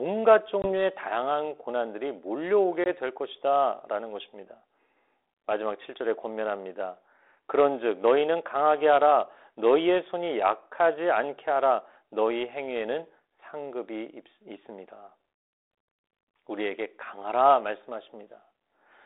온갖 종류의 다양한 고난들이 몰려오게 될 것이다 라는 것입니다. 마지막 7절에 권면합니다. 그런즉 너희는 강하게 하라 너희의 손이 약하지 않게 하라 너희 행위에는 상급이 있습니다. 우리에게 강하라 말씀하십니다.